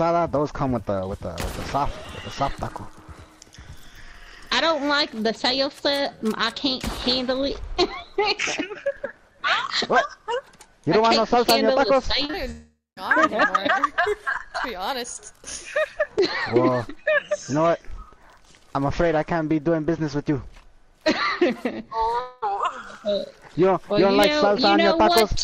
asada. Those come with the with the with the soft with the soft taco. I don't like the salsa. I can't handle it. what? You don't I want no salsa on your tacos? I don't even on anymore. to be honest. Well, you know what? I'm afraid I can't be doing business with you. oh. You don't, well, you don't you like know, salsa you on your tacos? What?